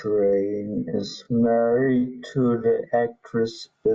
Cochrane is married to the actress